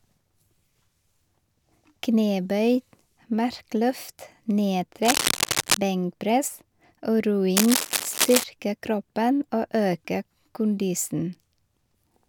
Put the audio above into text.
Knebøy, markløft, nedtrekk, benkpress og roing styrker kroppen og øker kondisen.